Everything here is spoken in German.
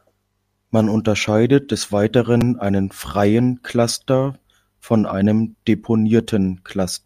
Man unterscheidet des Weiteren einen "freien" Cluster von einem "deponierten" Cluster.